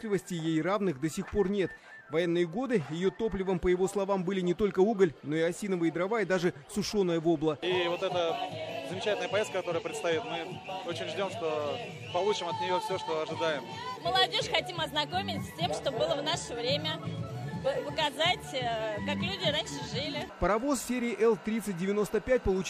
ей равных до сих пор нет. В военные годы ее топливом, по его словам, были не только уголь, но и осиновые дрова и даже сушеная вобла. И вот эта замечательная поездка, которая предстоит, мы очень ждем, что получим от нее все, что ожидаем. Молодежь хотим ознакомить с тем, что было в наше время показать, э, как люди раньше жили. Паровоз серии Л-3095 получил